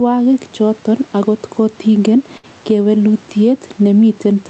choton akot kotingen kewelutiet nemiten